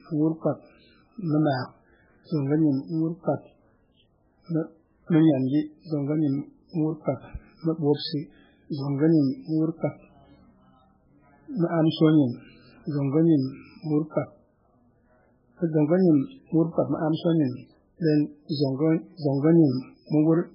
mi wur kpap mi maak, zongo nyim mi wur kpap mi nyangi, zongo nyim mi wur kpap mi bwopsi, zongo nyim mi wur kpap mi amsonyim, zongo nyim mi wur kpap, zongo nyim mi kpap mi amsonyim then, zongo nyim mi